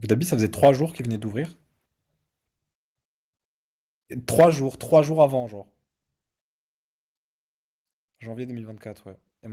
Dhabi, ça faisait trois jours qu'il venait d'ouvrir. Et Trois jours, trois jours avant, genre. Janvier 2024, ouais. Et